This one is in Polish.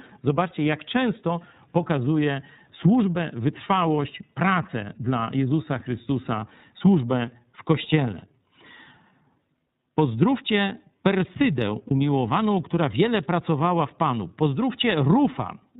zobaczcie, jak często pokazuje służbę, wytrwałość, pracę dla Jezusa Chrystusa, służbę w kościele. Pozdrówcie Persydę umiłowaną, która wiele pracowała w Panu. Pozdrówcie Rufa,